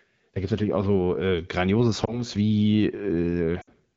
gibt es natürlich auch so äh, grandiose Songs wie äh,